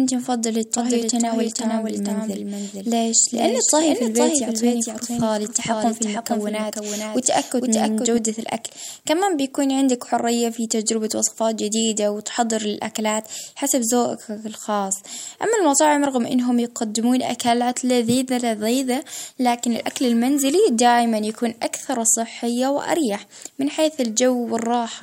طاهي شخصي حتى نضمن أكل صحي ولذيذ ديما.